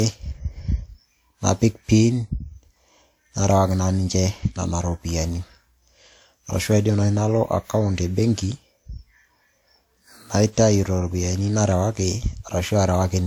napik pin narewaki naa ninche nena ropiyiani, arashu aidim naaji nalo account embenki naitayu iropiyiani narewaki arashuu arewaki